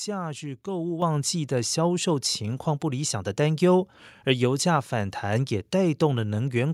假日购物旺季的销售情况不理想的担忧。而油价反弹也带动了能源